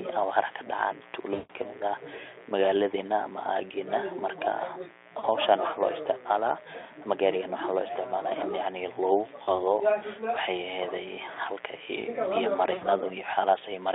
an waxaraha kadhacan tuloyinka kamid ah magaladena aagena marka howshan waxaa loo isticmaala ama garigan waxaa loo isticmaala ini lugu qodo maxay eheyda halkuu ay biya mareenadu iyo wax yalahaas ay